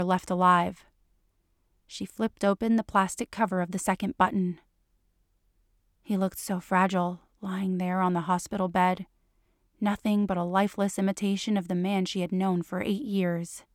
left alive. She flipped open the plastic cover of the second button. He looked so fragile, lying there on the hospital bed, nothing but a lifeless imitation of the man she had known for eight years.